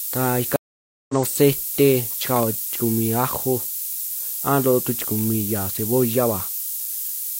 ta ika chikaao loo tikumi ajo a loo tu tikumi cebollava